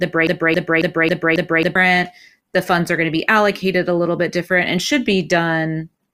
the different, the funds are going to be allocated a little bit different and should be done